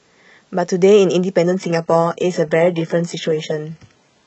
but today in independent Singapore IT is A very different situation